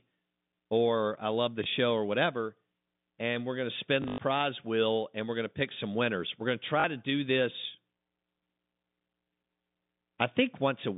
or I love the show, or whatever. And we're going to spin the prize wheel and we're going to pick some winners. We're going to try to do this, I think, once a